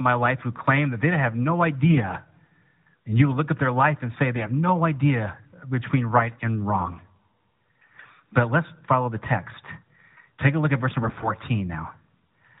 my life who claim that they have no idea, and you look at their life and say they have no idea between right and wrong. But let's follow the text. Take a look at verse number 14 now.